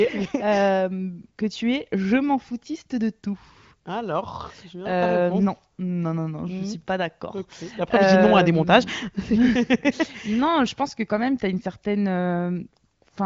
que tu es je m'en foutiste de tout. Alors, euh, Non, non, non, je hmm. suis pas d'accord. Après je dis non à des euh, montages. non, je pense que quand même, tu as une certaine. Euh,